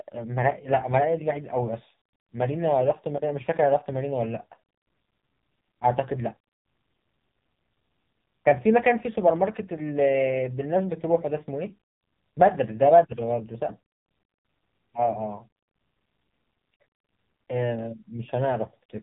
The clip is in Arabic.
مرا... لا مارينا دي بعيد قوي اصلا مارينا رحت مارينا مش فاكر أنا رحت مارينا ولا لا اعتقد لا كان في مكان في سوبر ماركت اللي بالناس بتروحه ده اسمه ايه بدر ده بدر برضه صح اه اه آه، مش هنعرف نفتكره